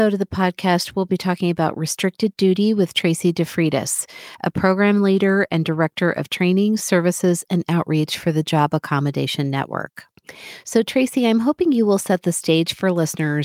of the podcast, we'll be talking about restricted duty with Tracie DeFreitas, a program leader and director of training, services, and outreach for the Job Accommodation Network. So, Tracie, I'm hoping you will set the stage for listeners